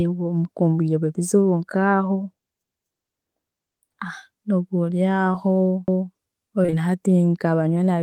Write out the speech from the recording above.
bwo kuba wafuna obuzibu nkaho. No ba olya aho, oyina abanywani